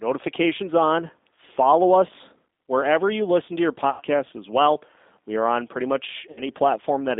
Notifications on. Follow us wherever you listen to your podcasts as well. We are on pretty much platform that